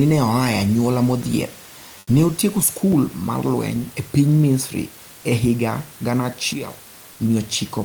ni ne oa e anyuola modhier, ne otieko skul mar lweny e piny Misri e higa